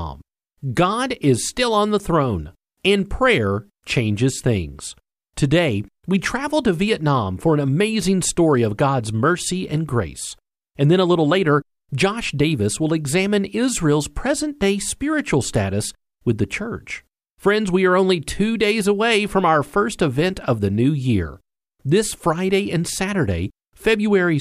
God is still on the throne, and prayer changes things. Today, we travel to Vietnam for an amazing story of God's mercy and grace. And then a little later, Josh Davis will examine Israel's present day spiritual status with the church. Friends, we are only two days away from our first event of the new year this Friday and Saturday, February